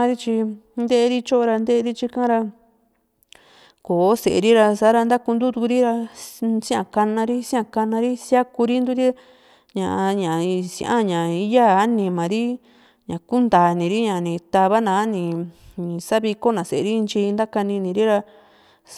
tyi nteeri tyo ra nteeri tyika ra koo sée ri ra sa´ra ntakuntukuri ra síakana ri síakana ri síakuri inturi ña ñá sia´n ña yaa anima ri ñakuntaniri nii tavana ani ni savilko na sée ri intyi ntakaniniri ra